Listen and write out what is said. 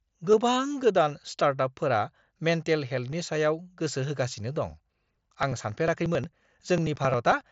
गोबां गोदान स्टार्टआपफोरा मेन्टेल हेल्थनि सायाव गोसो होगासिनो दं! आं सानफेराखैमोन जोंनि भारतआ